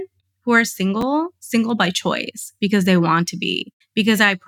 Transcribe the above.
who are single, single by choice because they want to be because I